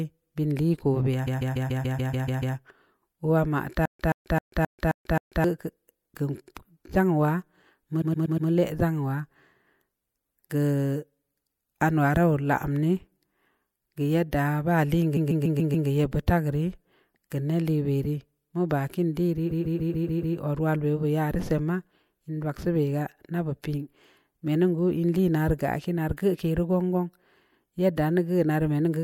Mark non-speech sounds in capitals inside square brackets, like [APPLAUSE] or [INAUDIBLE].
belii [NOISE] ku biya wa ma ta gue k gan chanwa'a mulə ndzan wa gueee anuwara wula am nə gue yaddda ba liingeu yəa ta beri kən na lii wəy ri mu ba kən lii rə ɔluwarə ya rə samma um bak sii bəga na bappii mə nən gue ii lə na gar ka no gue kərə gungun yadda nugue nəbr mə nə